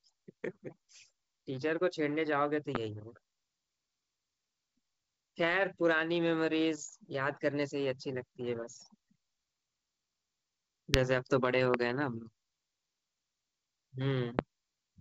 teacher को छेड़ने जाओगे तो यही खैर पुरानी मेमोरीज याद करने से ही अच्छी लगती है बस जैसे अब तो बड़े हो गए ना हम लोग हम्म